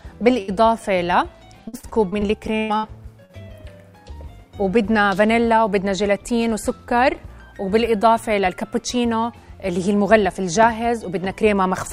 بالاضافه ل نص كوب من الكريمه وبدنا فانيلا وبدنا جيلاتين وسكر وبالاضافه للكابتشينو اللي هي المغلف الجاهز وبدنا كريمه